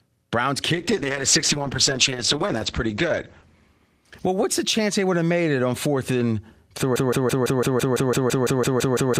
Browns kicked it. They had a 61% chance to win. That's pretty good. Well, what's the chance they would have made it on fourth and three?